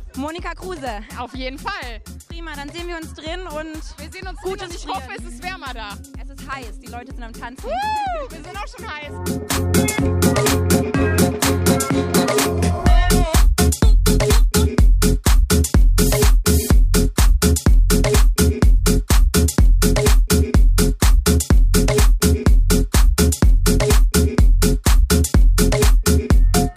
Monika Kruse. Auf jeden Fall. Prima, dann sehen wir uns drin und wir sehen uns gut. Ich hoffe, es ist wärmer da. Es ist heiß, die Leute sind am Tanzen. Uh, wir sind auch schon heiß.